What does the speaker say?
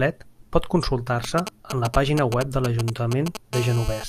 pot consultar-se en la pàgina web de l'Ajuntament de Genovés.